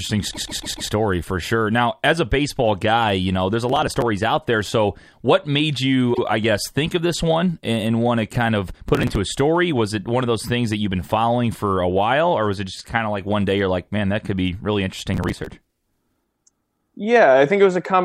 interesting story for sure. Now, as a baseball guy, you know, there's a lot of stories out there. So, what made you, I guess, think of this one and, and want to kind of put it into a story? Was it one of those things that you've been following for a while, or was it just kind of like one day you're like, man, that could be really interesting to research? Yeah, I think it was a